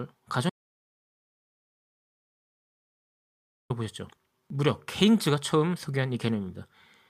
가정입니다. 들어보셨죠? 무려 케인즈가 처음 소개한 이 개념입니다.